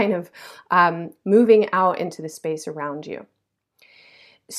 of um, moving out into the space around you.